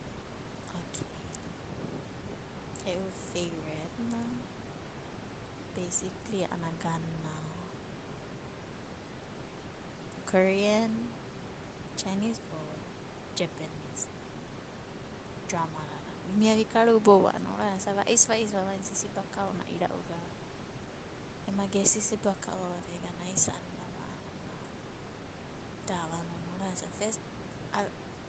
Okei e'u feiretna beisikli a'ana korien, chainis o jepenis da drama dada. Vimia vikarubou va'isi va'isi vavaina eda sisibakaona ira'u gago. Ema ge sisibakao na egana aisandava a'anana da ava nonoa ro'ava. Orasa fest,